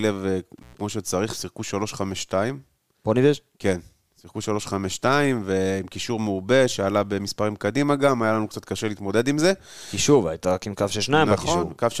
לב אה, כמו שצריך, שיחקו 3-5-2. פוניבז'? כן. שיחקו 3-5-2, ועם קישור מעובה, שעלה במספרים קדימה גם, היה לנו קצת קשה להתמודד עם זה. קישור, והיית רק עם קו של שניים נכון, בקישור. נכון, קו של